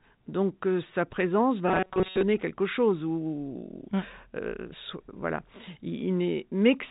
Donc sa présence va cautionner quelque chose ou mm. voilà. Il, mais